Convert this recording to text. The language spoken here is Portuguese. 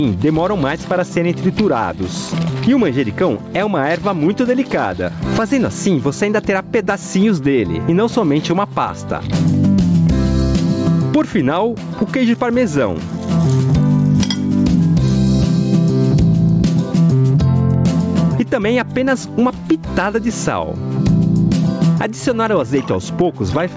demoram mais para serem triturados. E o manjericão é uma erva muito delicada. Fazendo assim, você ainda terá pedacinhos dele e não somente uma pasta. Por final, o queijo parmesão. E também apenas uma pitada de sal. Adicionar o azeite aos poucos vai